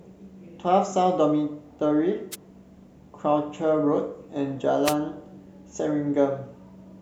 Tuas South Dormitory Croucher Road and Jalan Serengam